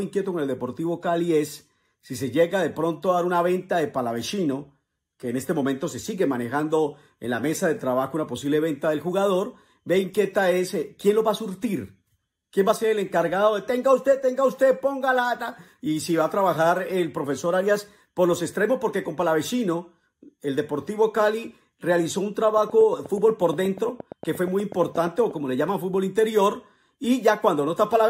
inquieto con el Deportivo Cali es si se llega de pronto a dar una venta de Palavecino, que en este momento se sigue manejando en la mesa de trabajo una posible venta del jugador, me inquieta ese, quién lo va a surtir. ¿Quién va a ser el encargado de tenga usted, tenga usted, ponga lata? Y si va a trabajar el profesor Arias por los extremos, porque con Palavecino, el Deportivo Cali realizó un trabajo de fútbol por dentro que fue muy importante, o como le llaman fútbol interior, y ya cuando no está